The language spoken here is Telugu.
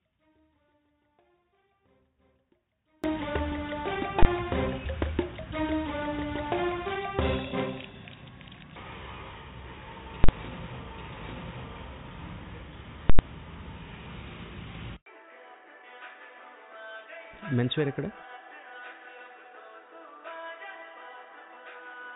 మెన్స్వేర్ ఎక్కడ